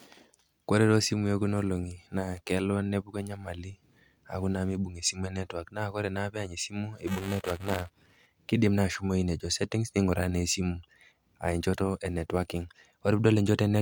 Kore too simui ekuna olong'i naa kelo naa nepuku enyamali aaku naa meibung esimu network naa ore pee eany esimu eibung network naa indim naa ashomo ewueji neji setting ning'uraa naa esimu enchoto e networking. Ore pee idol enchoto e